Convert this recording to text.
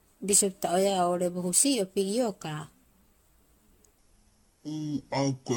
bisio pita oeaa oo'ore bo husi'opi iokaa, uu, auka